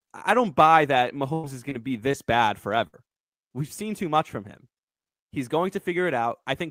I don't buy that Mahomes is going to be this bad forever. We've seen too much from him. He's going to figure it out. I think